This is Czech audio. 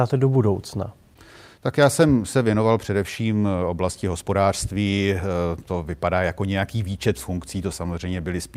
do budoucna? Tak já jsem se věnoval především eh, oblasti hospodářství. Eh, to vypadá jako nějaký výčet funkcí, to samozřejmě byly